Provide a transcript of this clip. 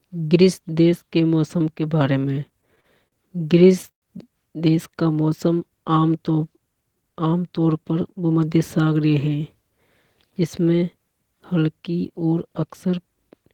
ग्रीस देश के मौसम के बारे में ग्रीस देश का मौसम आमतौर पर भूमध्यसागरीय है। इसमें हल्की और अक्सर